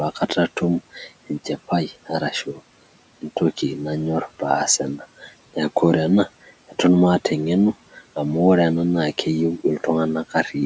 atum enchipai naasie esiai nijio ena namaata eng'eno amu ore ena naa keyieu iltung'anak arriyiak